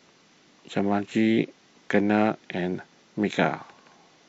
Jehangirr Ketna and Milkha